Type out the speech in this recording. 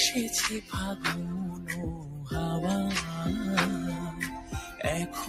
এসেছি ফাগুন